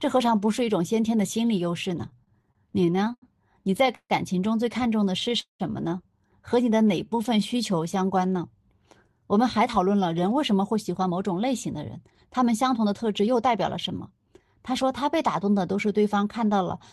这何尝不是一种先天的心理优势呢？你呢？你在感情中最看重的是什么呢？和你的哪部分需求相关呢？我们还讨论了人为什么会喜欢某种类型的人，他们相同的特质又代表了什么？他说，他被打动的都是对方看到了